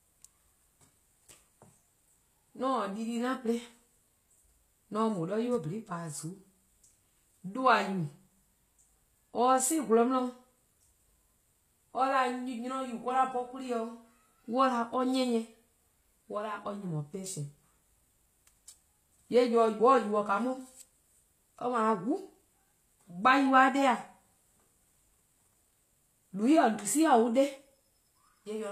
"An-a' dii-deh: 'an plo-a, :mor 'on mu 'de :dha "nynuu: :nyene-a pa-dih-a :zuku'-' 'duhba-yu: :mor or 'si gwlor 'di-dih, or 'da 'nynor-kpao-yu: or-: 'an 'bhorn 'kwla+-dih', :yee' :mor on 'da or 'nyene :eh? Or 'da or 'nyene :mor patience, :yee' :yor :or yubo-a 'on, or mu-a 'o gba-nynuu:-a 'de :e, louis-:, lucia-: an-'a 'de :e? :yee' :yor